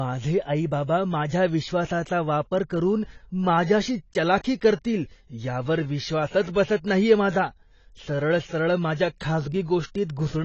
माझे आई बाबा माझ्या विश्वासाचा वापर करून माझ्याशीच चलाखी करतील यावर विश्वासच बसत नाहीये माझा. सरळ सरळ माझ्या खाजगी गोष्टींत घुसणं